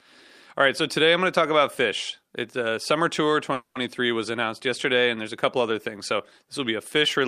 All right, so today I'm going to talk about Phish. It's uh, summer tour 2023 was announced yesterday, and there's a couple other things. So this will be a Phish